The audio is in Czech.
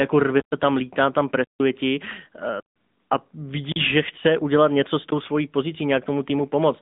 jako rvě se tam lítá, tam presuje ti eh, a vidíš, že chce udělat něco s tou svojí pozicí, nějak tomu týmu pomoct.